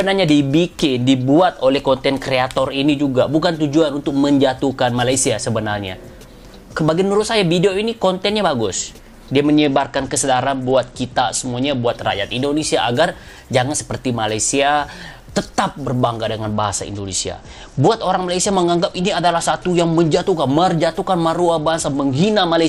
sebenarnya dibikin, dibuat oleh konten kreator ini juga bukan tujuan untuk menjatuhkan Malaysia sebenarnya bagi menurut saya video ini kontennya bagus dia menyebarkan kesadaran buat kita semuanya buat rakyat Indonesia agar jangan seperti Malaysia tetap berbangga dengan bahasa Indonesia. Buat orang Malaysia menganggap ini adalah satu yang menjatuhkan, merjatuhkan maruah bahasa, menghina Malaysia.